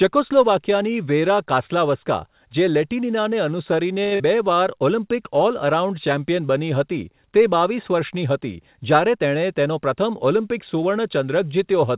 ચેકોસ્લોવાકિયાની Vera Caslavska, જે લેટિનીનાને અનુસરીને બે વાર ઓલિમ્પિક ઓલ અરાઉન્ડ ચેમ્પિયન બની હતી, તે બાવીસ વર્ષની હતી જયારે તેણે તેનો પ્રથમ ઓલમ્પિક સુવર્ણ ચંદ્રક જીત્યો